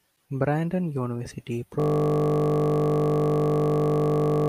Brandon University